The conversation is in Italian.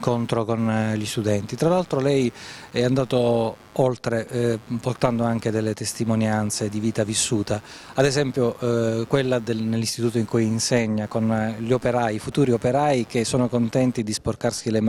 l'incontro con eh, gli studenti. Tra l'altro lei è andato oltre eh, portando anche delle testimonianze di vita vissuta, ad esempio eh, quella nell'istituto in cui insegna con eh, gli operai, i futuri operai che sono contenti di sporcarsi le